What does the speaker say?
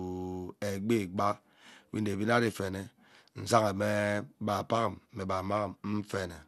egbee igbag we ineri anari ifene nsagha mme be apagham mme gbe amagham nfene.